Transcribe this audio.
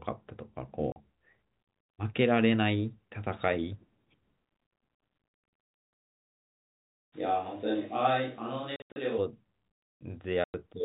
カップとか、こう、負けられない戦い。いや、本当に、ああい、あの熱量でやると、